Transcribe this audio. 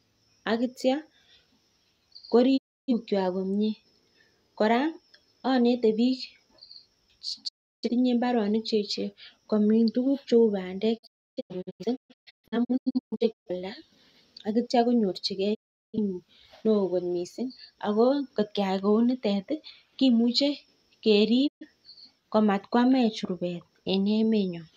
bik chetinyee mbaronik cheechen komin tuguk cheu bandet amuu imuchi kowalda